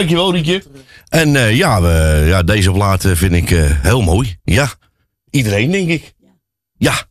Dankjewel, Rietje. En eh, ja, we, ja, deze plaat vind ik heel mooi. Ja. Iedereen, denk ik. Ja.